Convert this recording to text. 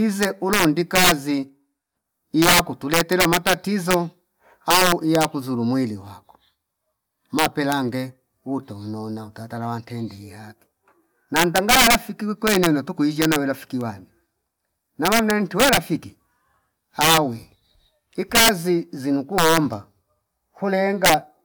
utize ulondi kazi iya kutuletela matatizo au iyakuzulu mwili wako mapela nge utu nona wakatala wantendi yatu nantangaya rafiki vikwene notu kuwizsha newa rafiki wane namna tuwe rafiki awe ikazi zinu kuomba kulenga